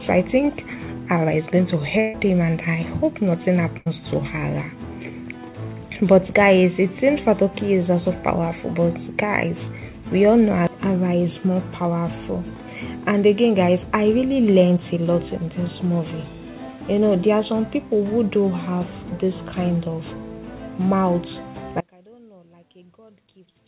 so I think Allah is going to help him, and I hope nothing happens to her But guys, it seems Fatoki is also powerful, but guys, we all know Allah is more powerful. And again, guys, I really learned a lot in this movie. You know, there are some people who do have this kind of mouth, like